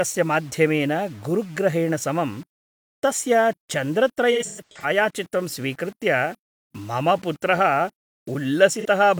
माध्यमेन गुरुग्रहेण समं तस्य चन्द्रत्रयस्य च्छायाचित्रं स्वीकृत्य मम पुत्रः उल्लसितः